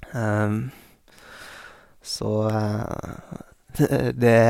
Så det...